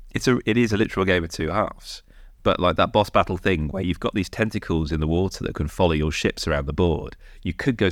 it's a it is a literal game of two halves but like that boss battle thing where you've got these tentacles in the water that can follow your ships around the board. You could go